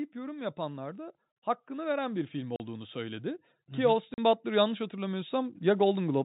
yorum yapanlar da hakkını veren bir film olduğunu söyledi. Ki Hı-hı. Austin Butler yanlış hatırlamıyorsam ya Golden Globe'da